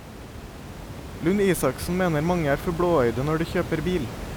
Lund-Isaksen mener mange er for blåøyde når de kjøper bil.